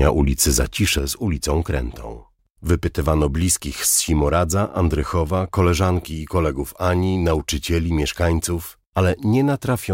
ulicy Zacisze z ulicą Krętą. Wypytywano bliskich z Simoradza, Andrychowa, koleżanki i kolegów Ani, nauczycieli, mieszkańców, ale nie natrafiono